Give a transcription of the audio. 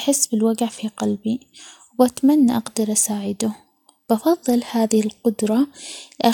هالإحساس بالقوة والسيطرة لأنه أقدر أشوف كل شي وبدون حدود